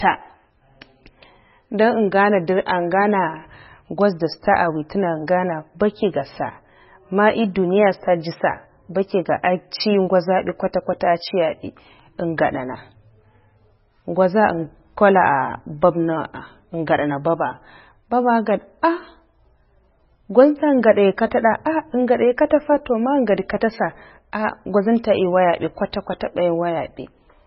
nènga nas' gana ngwozda stad è nwi ntenga eh gana baki sa man èn èh duniya nte dzesa baki ehn ncè ngwoz'bi kwata kwata ehn gèda ngwoza en nkwala bab'nenga en gadana bab'nenga ba baba gad ah ngwaz nte ehn gadai nkata ah gadai nkta fa to man èhn gad katsa ngwaz nte ehn nwoya bi kwata kwata ehn nwoya bi.